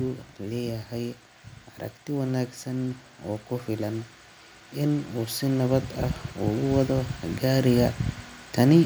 leyahay aragti wanagsan oo kufilan in uu si nabad ah oo gu wado gariga taani